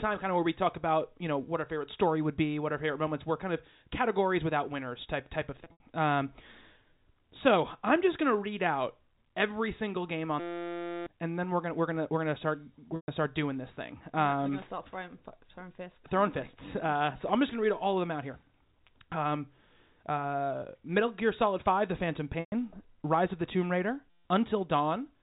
time kind of where we talk about you know what our favorite story would be, what our favorite moments were, kind of categories without winners type type of thing. Um, so I'm just gonna read out every single game on and then we're gonna we're gonna we're gonna start we're gonna start doing this thing. Um, I'm gonna start throwing throwing fists. Throwing fists. Uh, so I'm just gonna read all of them out here. Um, uh, Metal Gear Solid 5, The Phantom Pain, Rise of the Tomb Raider, Until Dawn,